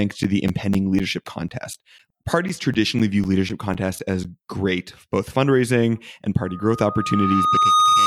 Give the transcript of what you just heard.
thanks to the impending leadership contest. Parties traditionally view leadership contests as great, both fundraising and party growth opportunities, because the